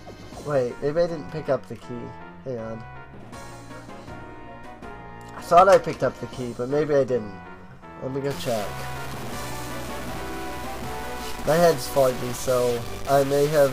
Wait, maybe I didn't pick up the key. Hang on. I thought I picked up the key, but maybe I didn't. Let me go check. My head's foggy, so I may have